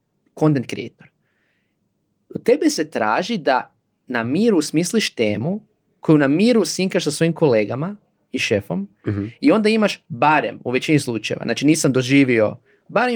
content creator, od tebe se traži da na miru smisliš temu koju na miru sinkaš sa svojim kolegama i šefom mhm. i onda imaš barem u većini slučajeva, znači nisam doživio, barem